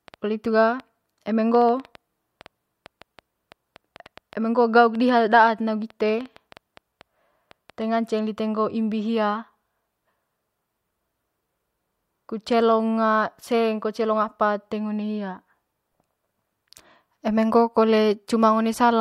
poli hitu ga eme ngo eme ngo gauk diha daa't agu ite toe ngaceng lite ngo'o imbi hia kut celong seng o celong apa teing one hia eme ngo kole cumang one